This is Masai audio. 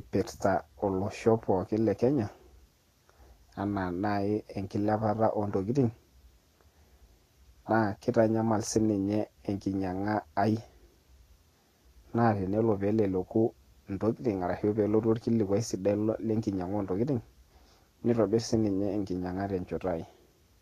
eipirta olosho pooki le kenya enaa naaji enkilepata oontokitin naa kitanyamal siininye enkinyiang`a ai naa tenelo pee eleleku ntokitin arashu pee elotu orkilikwai sidai lenkinyiang`a oontokitin nitobirr siininye enkinyiang`a tenchoto ai.